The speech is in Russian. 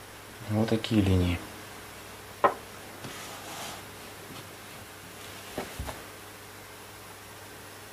Вот такие линии.